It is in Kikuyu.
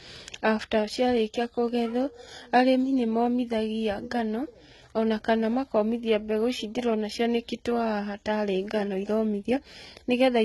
after ciarĩkia kũgethwo. Arĩmi nĩ momithagia ngano, ona kana makomithia mbegũ ici ironekana cianĩkĩtwo haha tarĩ ngano iromithio, nĩgetha